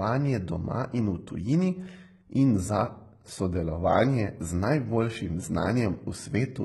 doma in v tujini in za sodelovanje z najboljšim znanjem v svetu